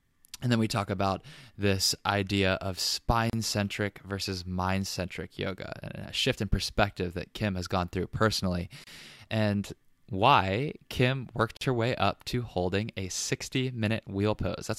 And then we talk about this idea of spine centric versus mind centric yoga and a shift in perspective that Kim has gone through personally. And why Kim worked her way up to holding a 60 minute wheel pose. That's